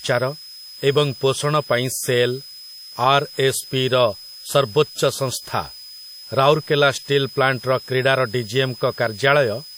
ପ୍ରଚାର ଏବଂ ପୋଷଣ ପାଇଁ ସେଲ୍, ଆର୍‌.ଏସ୍‌.ପି. ର ସର୍ବୋଚ୍ଚ ସଂସ୍ଥା ରାଉରକେଲା ଷ୍ଟିଲ୍ ପ୍ଲାଣ୍ଟର କ୍ରୀଡ଼ାର ଡିଜିଏମ୍‌ଙ୍କ କାର୍ଯ୍ୟାଳୟ